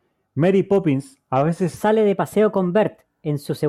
Mary Poppins a veces sale de paseo con Bert en su